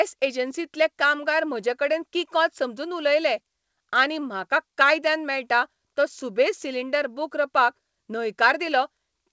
gas एजन्सींतले कामगार म्हजेकडेन किकोंत समजून उलयले आनी म्हाका कायद्यान मेळटा तो सुबेज सिलिंडर बूक रपाक न्हयकार दिलो